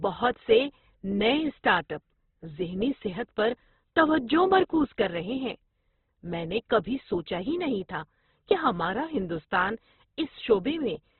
بہت سے نئے اسٹارٹ اپ ذہنی صحت پر توجہ مرکوز کر رہے ہیں! میں نے کبھی سوچا ہی نہیں تھا کہ ہمارا ہندوستان اس شعبے میں